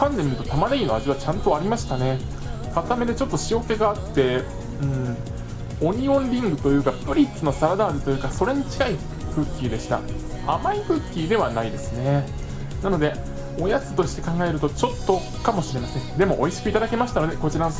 んでみると玉ねぎの味はちゃんとありましたね固めでちょっと塩気があってうんオニオンリングというかプリッツのサラダ味というかそれに近いクッキーでした甘いクッキーではないですねなのでおやつとして考えるとちょっとかもしれませんでも美味しくいただけましたのでこちらの提